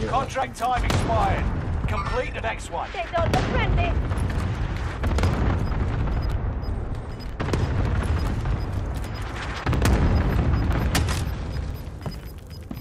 Contract time expired. Complete the next one. They don't friendly.